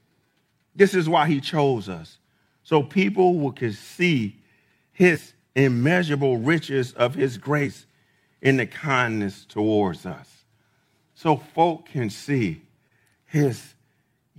This is why he chose us, so people will could see his immeasurable riches of his grace in the kindness towards us. So folk can see his